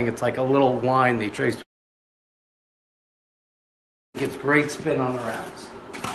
it's like a little line they traced It great spin on the rounds.